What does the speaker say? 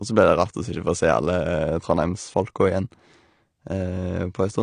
Og så blir det rart å så ikke få se alle Trondheims-folka igjen på ei stund.